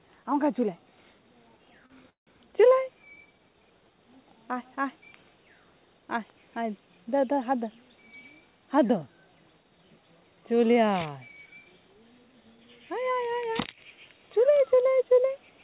চুলাই চুলাই চুলাই আয় আয় আয় আয় দা দা হাত দা হাত চলে আয় আয় আয় আয় আয় আয়